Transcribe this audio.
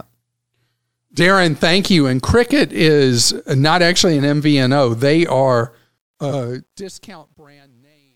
Darren, thank you. And Cricket is not actually an MVNO. They are a discount brand name